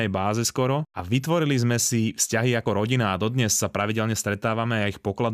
báze skoro a vytvorili sme si vzťahy ako rodina a dodnes sa pravidelne stretávame a ja ich pokladám